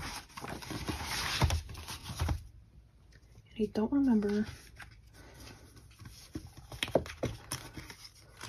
I don't remember.